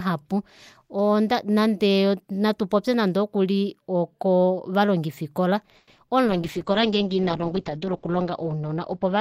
mahapu oo onda nande natu popye nande okuli okoo valongifikola omulongifikola ngenge inalongwa itadulu okulonga ounona opo